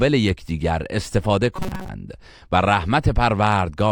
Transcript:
یکدیگر استفاده کنند و رحمت پروردگارت